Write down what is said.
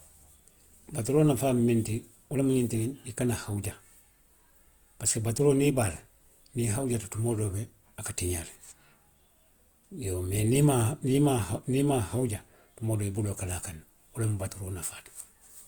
Baturoo nafaa mu miŋ ti wo lemu ňiŋ ti i ka na hawuja. Parisiko baturoo niŋ i be a la, niŋ i hawujata tumoo doo bi jee a ka tiňaa le. Iyoo, mee niŋ i maŋ ha, niŋ i maŋ ha, niŋ i maŋ hawuja tumoo doo i buloo ka laa a kaŋ ne, wo lemu baturoo nafaa ti.